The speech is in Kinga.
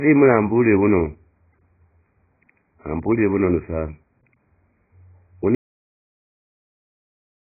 udimula ambulie vunonu vunonu, ambulie vunonu sana une akabaya